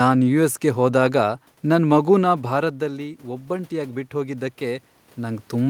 ನಾನ್ ಯು.ಎಸ್.ಗೆ ಹೋದಾಗ ನನ್ ಮಗುನ ಭಾರತ್ದಲ್ಲಿ ಒಬ್ಬಂಟಿಯಾಗ್ ಬಿಟ್ಹೋಗಿದ್ದಕ್ಕೆ ನಂಗ್ ತುಂಬಾ